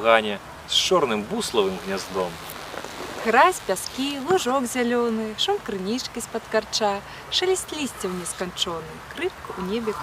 кургане с черным бусловым гнездом. Гразь, пяскі, лужок зялёны, шум крынічкі з-пад карча, шэліст лісцяў несканчоны, крык у небе